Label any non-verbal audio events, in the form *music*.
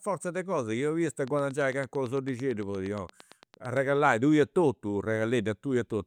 forza de cosas, chi 'oliast guadangiai calincunu soddixeddu po, *unintelligible* arregallai tui a totu u' regaleddu a tui a totu,